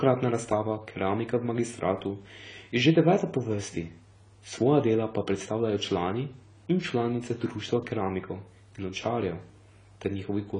Tokratna razstava Keramika v Magistratu je že deveta po vrsti, svoja dela pa predstavljajo člani in članice Društva keramikov in lončarjev ter njihovi